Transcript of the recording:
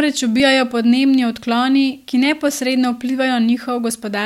ubijajo podnebni odkloni, ki neposredno vplivajo na njihov